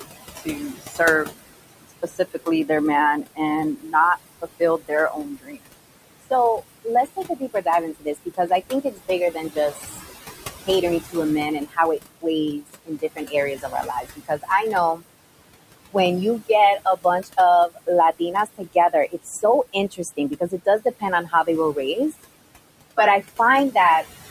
to serve specifically their man and not fulfill their own dreams. So let's take a deeper dive into this because I think it's bigger than just catering to a man and how it plays in different areas of our lives. Because I know when you get a bunch of Latinas together, it's so interesting because it does depend on how they were raised. But I find that